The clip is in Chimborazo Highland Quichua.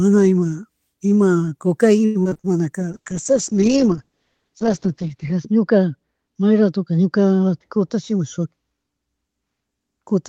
mana ima, ima cukay imata mana kara kachash nima chashan ñuka may ratuka ñukalatikkutahs imashpaka, kutash